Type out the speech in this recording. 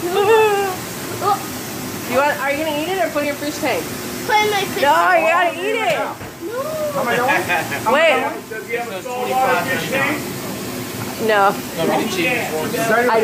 you want? Are you gonna eat it or put in your fish tank? Put in my fish No, you gotta eat it. No. How many Wait. Does he have a fish tank? No. I